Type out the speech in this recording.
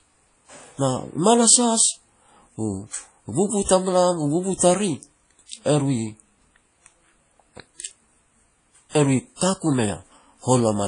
Na i mas has u bubu i tamulam u bubu i tariri, e ru i ka ku mei a hualu a